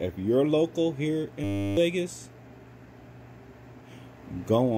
if you're local here in Vegas, go